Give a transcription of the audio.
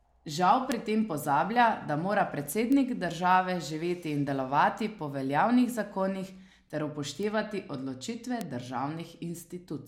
Žal pri tem pozablja, da mora predsednik države živeti in delovati po veljavnih zakonih ter upoštevati odločitve državnih institucij.